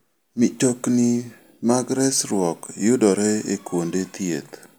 Mtokni mag resruok yudore e kuonde thieth.